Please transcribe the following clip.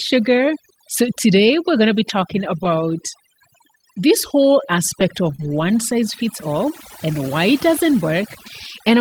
sugar. So, today we're going to be talking about this whole aspect of one size fits all and why it doesn't work. And